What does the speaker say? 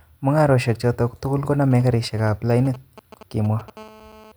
Mungarosiek choto tugul koname karisiek ab lainit", kimwa.